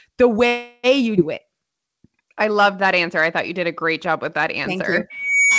the way you do it. I love that answer. I thought you did a great job with that answer. Um, and it